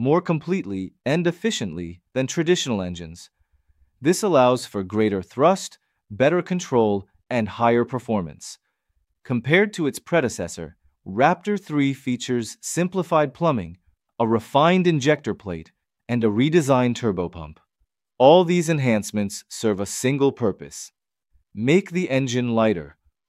more completely and efficiently than traditional engines. This allows for greater thrust, better control, and higher performance. Compared to its predecessor, Raptor 3 features simplified plumbing, a refined injector plate, and a redesigned turbopump. All these enhancements serve a single purpose, make the engine lighter,